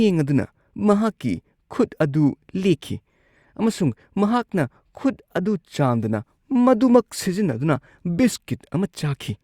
ꯑꯗꯨꯅ ꯃꯍꯥꯛꯀꯤ ꯈꯨꯠ ꯑꯗꯨ ꯂꯦꯛꯈꯤ, ꯑꯃꯁꯨꯡ ꯃꯍꯥꯛꯅ ꯈꯨꯠ ꯑꯗꯨ ꯆꯥꯝꯗꯅ ꯃꯗꯨꯃꯛ ꯁꯤꯖꯤꯟꯅꯗꯨꯅ ꯕꯤꯁꯀꯤꯠ ꯑꯃ ꯆꯥꯈꯤ꯫